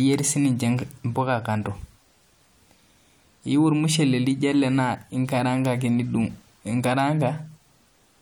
neyieri mpuka kando , keyieu ormushele lijo ele naa inkarangaa